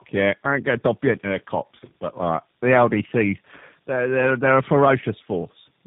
here. I ain't going to be into the cops, but like the LDCs, they're, they're they're a ferocious force.